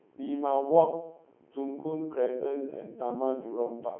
Limau Walk Joo Koon Crescent and Taman Jurong Park